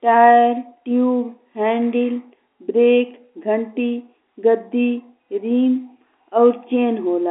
Tyre, tube, handle, brake, घंटी, गद्दी, rim और चेन होला।